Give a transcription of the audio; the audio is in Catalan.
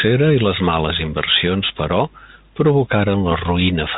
i les males inversions, però, provocaren la ruïna